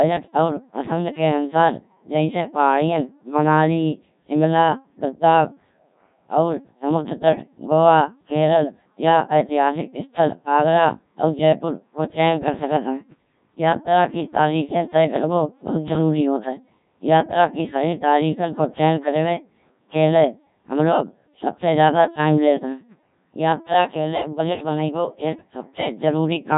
बजट और पसंद के अनुसार जैसे पहाड़ियाँ मनाली, शिमला, लद्दाख और समुद्र तट गोवा, केरल या ऐतिहासिक स्थल आगरा और जयपुर को चयन कर सकत है। यात्रा की तारीखें तय करिबो बहुत जरूरी होत है। यात्रा की सही तारीखन को चयन करिवे के लाये हम लोग सबसे ज्यादा टाइम लेत है। यात्रा के लाये बजट बनाईबो एक सबसे जरूरी